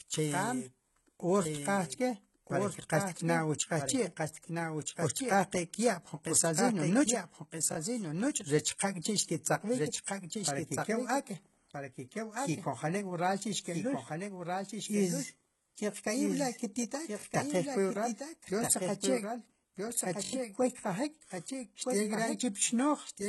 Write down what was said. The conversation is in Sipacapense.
kchqaam ki q'oor xtqaaj chke para ke qa xtikna' wu chqijchi' o xtqaaj ki qya' pju salsin nu'j nuch' rech qa k'chi' xki tzaqb'ik para que ke wu ak' i konjeliil wu raal k'chi xke'luul i ke'q ka'yijb'la ke ti't ak' kirtaqij kwoy wu raal peor si qache qache kwoy kqajik xt'ek ri ak' k'chi pchnooj